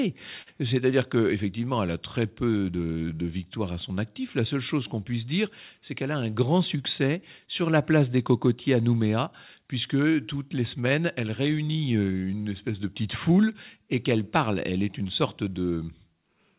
C'est-à-dire qu'effectivement, elle a très peu de, de victoires à son actif. La seule chose qu'on puisse dire, c'est qu'elle a un grand succès sur la place des Cocotiers à Nouméa, puisque toutes les semaines, elle réunit euh, une espèce de petite foule et qu'elle parle. Elle est une sorte de